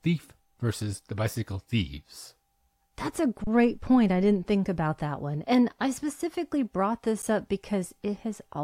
Thief versus The Bicycle Thieves. That's a great point. I didn't think about that one. And I specifically brought this up because it has